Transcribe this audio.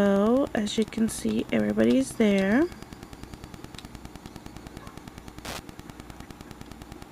as you can see everybody's there